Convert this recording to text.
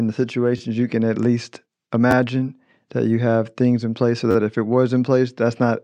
in the situations you can at least imagine that you have things in place so that if it was in place that's not